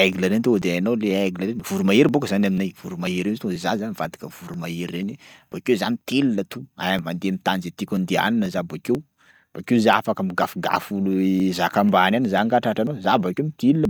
aigle reny tonga de hainao le aigle reny voromahery bôka zany aminay voromahery io izy tona de za zany mivadika voromahery reny bôkeo za mitily lato, ay mandeha am'tany zay tiako andianana za bakeo, bakeo za afaka migafigafy olo zaka ambany any za nga tratranao za bakeo mitily